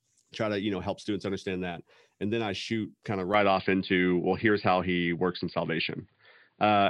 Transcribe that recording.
try to you know help students understand that, and then I shoot kind of right off into well, here's how He works in salvation. Uh,